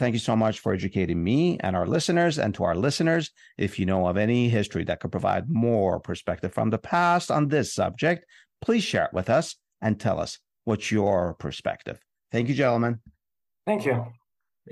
thank you so much for educating me and our listeners. And to our listeners, if you know of any history that could provide more perspective from the past on this subject, please share it with us and tell us what's your perspective. Thank you, gentlemen. Thank you.